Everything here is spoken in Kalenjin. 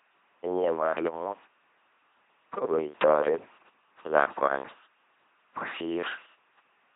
inye mwalimu ko koitoret lakwani kosir